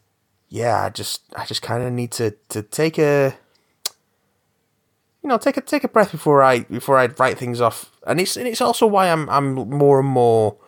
yeah, I just I just kind of need to, to take a you know take a take a breath before I before I write things off. And it's and it's also why I'm I'm more and more